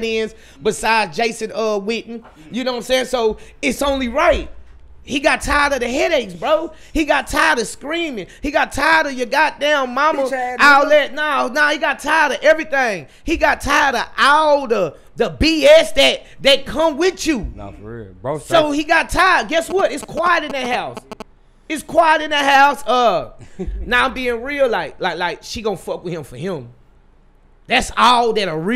ends besides Jason uh, Witten. You know what I'm saying? So it's only right. He got tired of the headaches, bro. He got tired of screaming. He got tired of your goddamn mama. outlet. that. No, no, he got tired of everything. He got tired of all the the BS that that come with you. Not for real, bro. So he got tired. Guess what? It's quiet in the house. It's quiet in the house. Uh, now I'm being real. Like, like, like she gonna fuck with him for him. That's all that a real